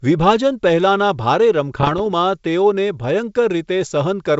વિભાજન પહેલાના ભારે રમખાણોમાં તેઓને ભયંકર રીતે સહન